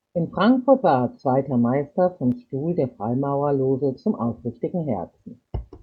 In Frankfurt war er zweiter Meister vom Stuhl der Freimaurerloge "Zum aufrichtigen Herzen".